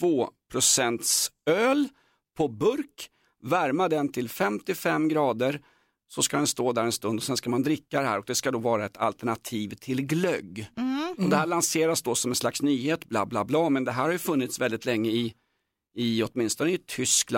procents öl på burk, värma den till 55 grader, så ska den stå där en stund och sen ska man dricka det här och det ska då vara ett alternativ till glögg. Mm. Och det här lanseras då som en slags nyhet, bla bla bla, men det här har ju funnits väldigt länge i, i åtminstone i Tyskland